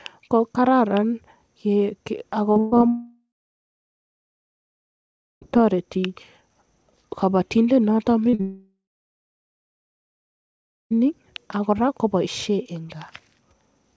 toreti kobotindet noton nemining' ak kora koboisie en kaa.